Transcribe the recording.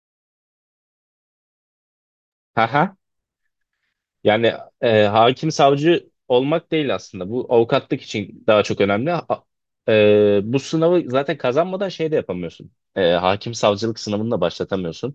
Haha. Yani e, hakim savcı olmak değil aslında. Bu avukatlık için daha çok önemli. A- e, bu sınavı zaten kazanmadan şey de yapamıyorsun. E, hakim savcılık sınavını da başlatamıyorsun.